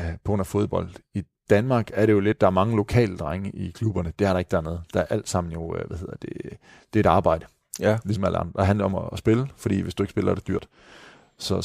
af, på grund af fodbold. I Danmark er det jo lidt, der er mange lokale drenge i klubberne, det er der ikke dernede. Der er alt sammen jo, øh, hvad hedder det, det er et arbejde. Ja. Ligesom alle andre. Der handler om at, at spille, fordi hvis du ikke spiller, er det dyrt. Så,